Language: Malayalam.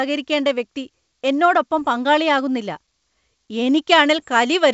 സഹകരിക്കേണ്ട വ്യക്തി എന്നോടൊപ്പം പങ്കാളിയാകുന്നില്ല, എനിക്കാണേൽ കലി